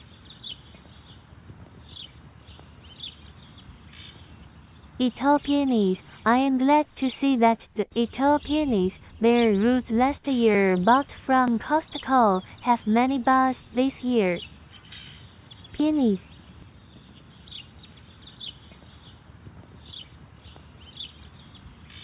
Itoh peonies, I am glad to see that the Itoh peonies, their roots last year bought from Costco, have many bars this year. Peonies.